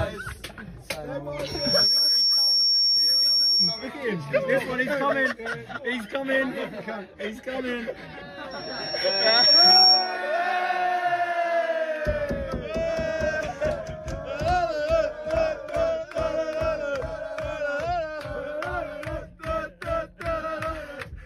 Say more, yes. Here he comes. Here he comes. This one, he's coming. He's coming. He's coming.